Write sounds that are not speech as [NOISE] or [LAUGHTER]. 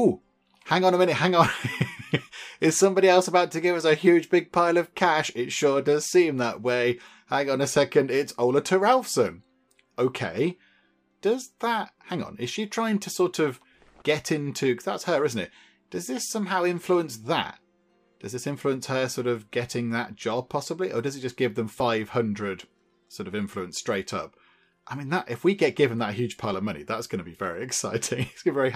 ooh, hang on a minute, hang on. [LAUGHS] Is somebody else about to give us a huge big pile of cash? It sure does seem that way. Hang on a second, it's Ola Teralfson. Okay. Does that... Hang on, is she trying to sort of get into... Cause that's her, isn't it? Does this somehow influence that? Does this influence her sort of getting that job, possibly? Or does it just give them 500 sort of influence straight up? I mean, that if we get given that huge pile of money, that's going to be very [LAUGHS] exciting. it's going to be very